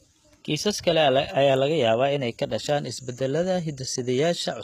Kiisas kale ayaa laga yaabaa inay ka dhashaan isbeddellada hidde-sideyaasha